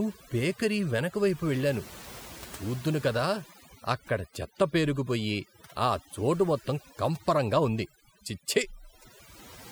Bakery వెనుకవైపు వెళ్లాను. చూద్దును కదా, అక్కడ చెత్త పేరుకుపోయి ఆ చోటు మొత్తం కంపరంగా ఉంది. ఛీఛీ!